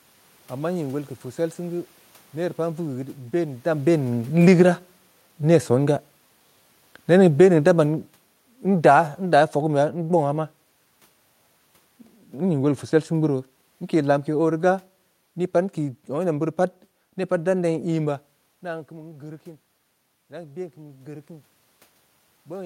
amma nying wol keu puksel sen geu, ne re pat nvg geu dan ben nligeuraa. nneh songaa, da ben ni geu dan ban ndah fogu beya, ngbongha maa, nying woll keu puksel sen gu roo, nki lamke oo rii gaa. nii pat zong aah nyem beuri pat maan de pat dan nen iin baa, nda ban ngeureu kini, idan ben keun beu ngeurii kini, beuo n'eg